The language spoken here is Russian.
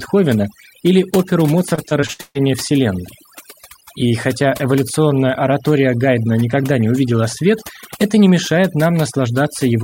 Бетховена или оперу Моцарта «Расширение Вселенной». И хотя эволюционная оратория Гайдна никогда не увидела свет, это не мешает нам наслаждаться его